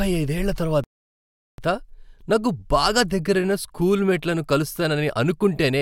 అయిదేళ్ళ తరువాత నాకు బాగా దగ్గరైన స్కూల్ మేట్లను కలుస్తానని అనుకుంటేనే